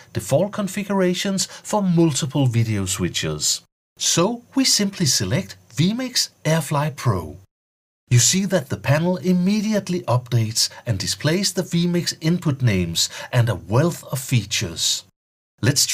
default configurations for multiple video switches. So we simply select vMix Airfly Pro. You see that the panel immediately updates and displays the vMix input names and a wealth of features. Let's